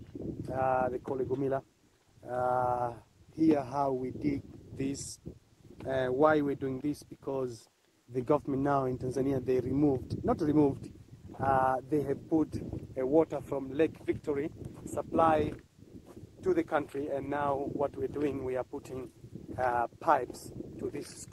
Uh, they call it Gumila. Uh, here how we did this. Uh, why we're doing this? Because the government now in Tanzania, they removed, not removed, uh, they have put water from Lake Victoria supply to the country. And now what we're doing, we are putting uh, pipes to this school,